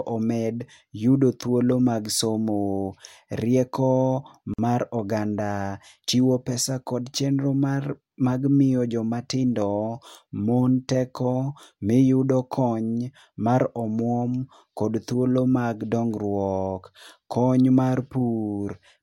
omed yudo thuolo mag somo. Rieko mar oganda, chiwo pesa kod chenro mar, mag miyo jomatindo, mon teko miyudo kony mar omuom kod thuolo mag dongruok. Kony mar pur,